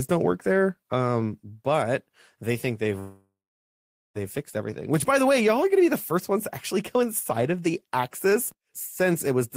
don't work there, um, but they think they've they've fixed everything. Which, by the way, y'all are going to be the first ones to actually go inside of the Axis since it was